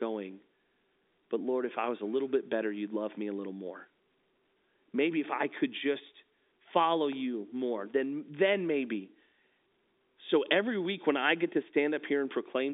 going. But Lord, if I was a little bit better, you'd love me a little more. Maybe if I could just follow you more, then, then maybe. So every week when I get to stand up here and proclaim